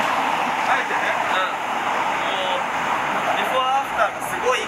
あえてねうんもうビフォーアフターがすごい